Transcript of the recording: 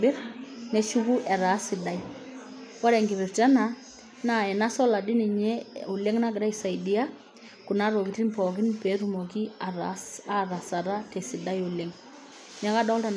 neshuku etaa sidai ore enkipirrta ena naa ena solar dii ninye oleng nagira aisaidia kuna tokitin pookin petumoki ataas atasata tesidai oleng niaku kadolta